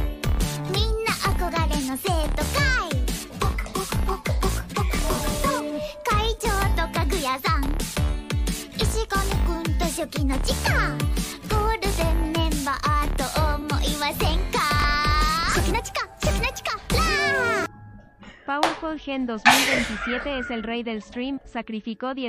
Mina, acogare no se tocai. Pok, pok, pok, pok, pok, pok, pok. kun to Shoki no chica. Golden, nenba, a tomo iwa senka. Shoki no chica, shoki no chica. La Powerful Gen 2027 es el rey del stream. Sacrificó diez